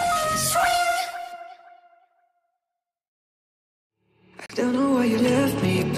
Don't know why you left me